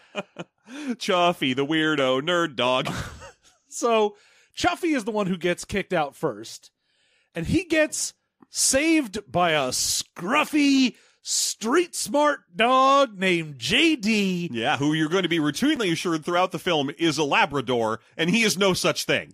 Chuffy, the weirdo nerd dog. so Chuffy is the one who gets kicked out first, and he gets saved by a scruffy street smart dog named JD. Yeah, who you're going to be routinely assured throughout the film is a Labrador, and he is no such thing.